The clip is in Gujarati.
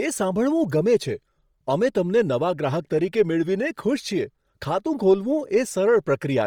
એ સાંભળવું ગમે છે! અમે તમને નવા ગ્રાહક તરીકે મેળવીને ખુશ છીએ. ખાતું ખોલવું એ સરળ પ્રક્રિયા